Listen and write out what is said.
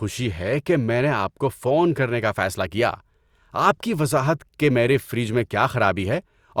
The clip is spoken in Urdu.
خوشی ہے کہ میں نے آپ کو فون کرنے کا فیصلہ کیا – آپ کی وضاحت کہ میرے فریج میں کیا خرابی ہے